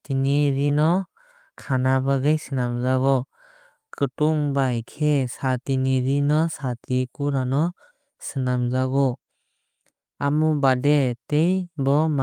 ni ree no khana bagwi swnamjago. Khwtung bai khe sati ni ree and sati kura no subjago. Amo baade bo tei tebo